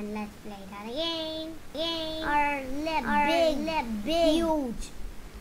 let's play that again. Our big, huge,